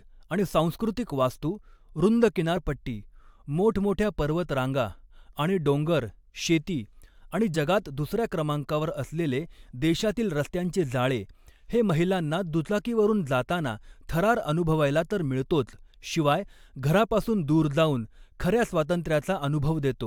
आणि सांस्कृतिक वास्तू, रूंद किनारपट्टी, मोठमोठय़ा पर्वतरांगा आणि डोंगर, शेती, आणि जगात दुसऱ्या क्रमांकावर असलेले देशातील रस्त्यांचे जाळे, हे महिलांना दुचाकीवरून जाताना थरार अनुभवायला तर मिळतोच, शिवाय घरापासून दूर जाऊन खऱ्या स्वातंत्र्याचा अनुभव देतो,